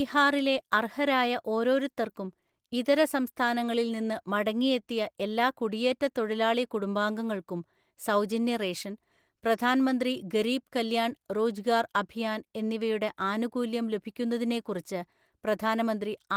ബീഹാറിലെ അർഹരായ ഓരോരുത്തർക്കും, ഇതര സംസ്ഥാനങ്ങളില് നിന്ന് മടങ്ങിയെത്തിയ എല്ലാ കുടിയേറ്റ തൊഴിലാളി കുടുംബങ്ങൾക്കും സൗജന്യ റേഷൻ, പ്രധാൻ മന്ത്രി ഗരീബ് കല്യാൺ റോജ്ഗാർ അഭിയാൻ എന്നിവയുടെ ആനുകൂല്യം ലഭിക്കുന്നതിനെക്കുറിച്ച് പ്രധാനമന്ത്രി